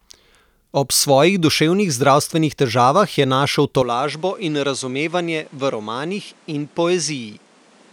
Ob svojih duševnih zdravstvenih težavah je našel tolažbo in razumevanje v romanih in poeziji.